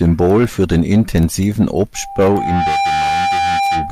Symbol für den intensiven Obstbau in der Gemeinde hinzugefügt.